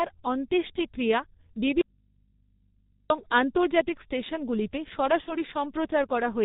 অন্ত্যেষ্টিক্রিয়া BBC এবং আন্তর্জাতিক স্টেশনগুলিতে সরাসরি সম্প্রচার করা